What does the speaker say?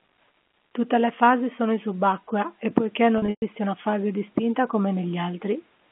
Tutte le fasi sono in subacquea e poiché non esiste una fase di spinta come negli altri.